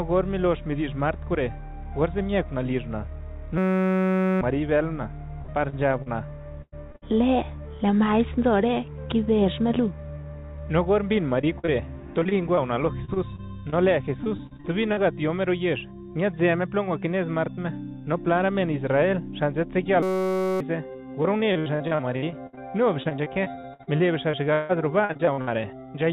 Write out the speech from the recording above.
gormilos midis Mart cure. Guarden miek na lirna. mari bel na par jab na le le mai sndore ki ver malu no gor bin mari kure to lingu a una lo jesus no le a jesus tuvi na gat yo mero yer nya ze me plongo kines martna no plara men israel shanze tseki allah marize gor un eve shanja mari no ve shanja ke me le ve shashiga padro ba anja unare